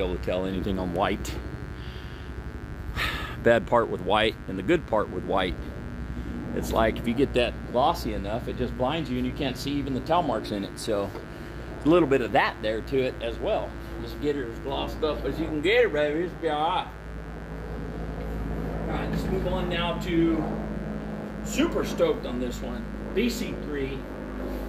able to tell anything on white bad part with white and the good part with white. It's like if you get that glossy enough, it just blinds you and you can't see even the towel marks in it. So a little bit of that there to it as well. Just get it as glossed up as you can get it, baby. It'll be all right. All right, let's move on now to super stoked on this one. BC3